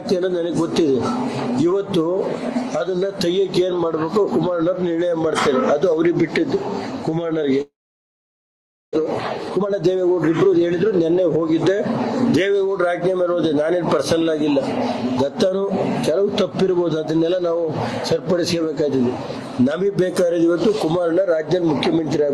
ಅನ್ನೋದು ನನಗೆ ಗೊತ್ತಿದೆ ಇವತ್ತು ಅದನ್ನ ತೆಗಿಯಕ್ಕೆ ಏನ್ ಮಾಡ್ಬೇಕು ಕುಮಾರ ನಿರ್ಣಯ ಮಾಡ್ತಾರೆ ಅದು ಅವ್ರಿಗೆ ಬಿಟ್ಟಿದ್ದು ಹೇಳಿದ್ದು ಕುಮಾರಣ್ಣ ದೇವೇಗೌಡರು ಇಬ್ರು ಹೇಳಿದ್ರು ನಿನ್ನೆ ಹೋಗಿದ್ದೆ ದೇವೇಗೌಡರು ಆಜ್ಞೆ ಮೇಲೆ ನಾನೇನು ಪರ್ಸನಲ್ ಆಗಿಲ್ಲ ದತ್ತರು ಕೆಲವು ತಪ್ಪಿರ್ಬೋದು ಅದನ್ನೆಲ್ಲ ನಾವು ಸರಿಪಡಿಸ್ಕೋಬೇಕಾದಿದ್ವಿ ನಮಗೆ ಬೇಕಾದ ಇವತ್ತು ಕುಮಾರಣ್ಣ ರಾಜ್ಯದ ಮುಖ್ಯಮಂತ್ರಿ